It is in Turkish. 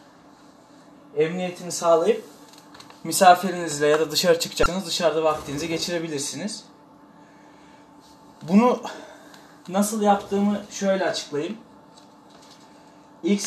emniyetini sağlayıp misafirinizle ya da dışarı çıkacaksanız dışarıda vaktinizi geçirebilirsiniz. Bunu Nasıl yaptığımı şöyle açıklayayım. İlk